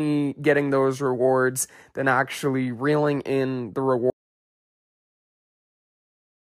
money getting those rewards than actually reeling in the rewards